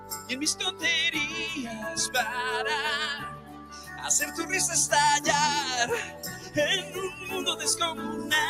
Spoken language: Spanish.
tonterías para hacer tu risa estallar.